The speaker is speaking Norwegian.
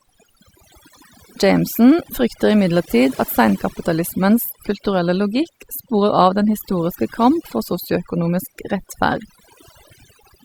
Jameson frykter imidlertid at seinkapitalismens kulturelle logikk sporer av den historiske kamp for sosioøkonomisk rettferd.